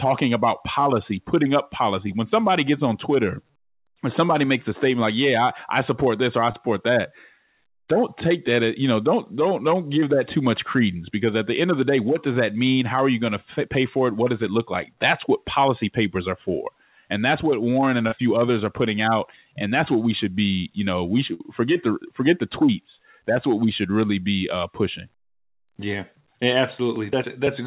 talking about policy, putting up policy. When somebody gets on Twitter and somebody makes a statement like, "Yeah, I, I support this" or "I support that," don't take that. Uh, you know, don't don't don't give that too much credence because at the end of the day, what does that mean? How are you going to f- pay for it? What does it look like? That's what policy papers are for and that's what Warren and a few others are putting out, and that's what we should be. You know, we should forget the forget the tweets. That's what we should really be uh, pushing. Yeah, yeah, absolutely. That's that's a